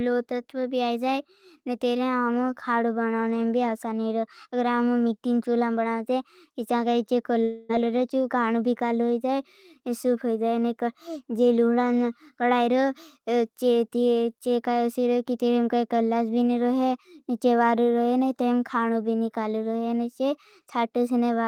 लोध तत्वा भी आजाए। ने तरे में हमों खाड़ो। बनावने हमें भी आसान ही रहो। अगर हमों मिटिन चुलां बनावने हैं। इच्छां काई चेक कल्लास वाले रहे हैं। अगर हमों